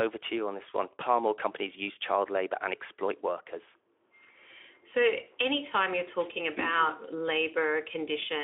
over to you on this one. Palm oil companies use child labour and exploit workers. So, anytime you're talking about labor conditions